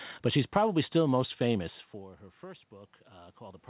but she's probably still most famous for her first book uh, called The Problem